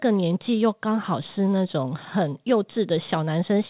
个年纪又刚好是那种很幼稚的小男生喜